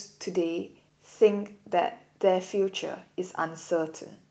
today think that their future is uncertain